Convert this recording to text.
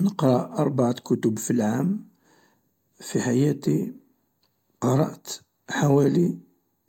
نقرا أربعة كتب في العام في حياتي قرأت حوالي